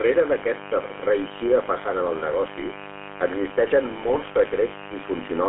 darrere d'aquesta reeixida façana del negoci, existeixen molts secrets disfuncionals